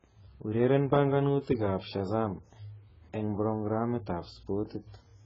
Ureren banganutikab Shazaam eng programutab spotit